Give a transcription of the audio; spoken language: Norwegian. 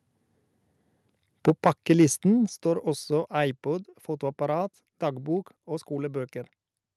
På pakkelisten står også iPod, fotoapparat, dagbok - og skolebøker.